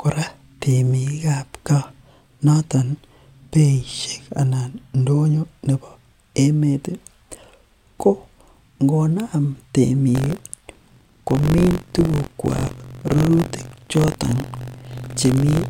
kora temik noton beishek en ndonyo nebo Emmet ko ngonaam temik ih komi. Tugukiak noton rurutik chemi